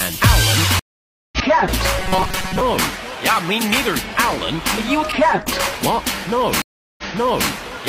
Alan, cat? What? No. Yeah, me neither. Alan, are you a cat? What? No.